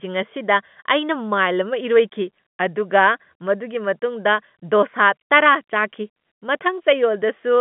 ꯑꯁꯤꯗ ꯑꯩꯅ ꯃꯥꯏꯜ ꯑꯃ ꯏꯔꯣꯏꯈꯤ, ꯑꯗꯨꯒ ꯃꯗꯨꯒꯤ ꯃꯇꯨꯡꯗ ꯗꯣꯁꯥ ꯇꯔꯥ ꯆꯥꯈꯤ꯫ ꯃꯊꯪ ꯆꯌꯣꯜꯗꯁꯨ